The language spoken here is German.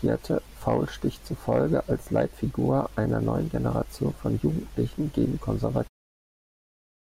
fungierte Faulstich zufolge als Leitfigur einer neuen Generation von Jugendlichen gegen konservative Eltern.